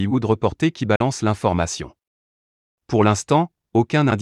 Hollywood Reporter qui balance l'information. Pour l'instant, aucun